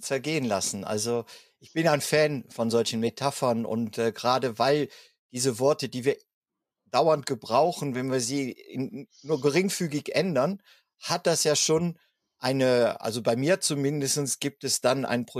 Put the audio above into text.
zergehen lassen. Also ich bin ein Fan von solchen Metaphern und äh, gerade weil diese Worte, die wir dauernd gebrauchen, wenn wir sie in, nur geringfügig ändern, hat das ja schon eine, also bei mir zumindest gibt es dann einen